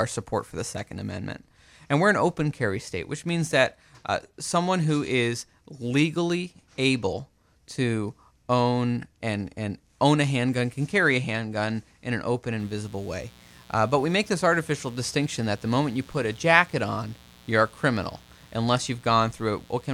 our support for the Second Amendment, and we're an open carry state, which means that uh, someone who is legally able to own and and own a handgun can carry a handgun in an open and visible way. Uh, but we make this artificial distinction that the moment you put a jacket on, you're a criminal, unless you've gone through what can